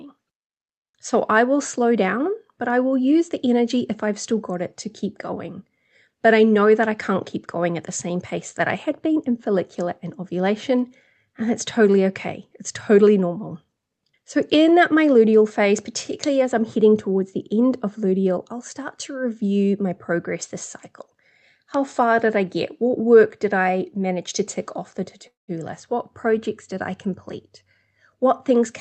me. So I will slow down, but I will use the energy if I've still got it to keep going. But I know that I can't keep going at the same pace that I had been in follicular and ovulation, and it's totally okay. It's totally normal. So, in my luteal phase, particularly as I'm heading towards the end of luteal, I'll start to review my progress this cycle. How far did I get? What work did I manage to tick off the to do list? What projects did I complete? What things can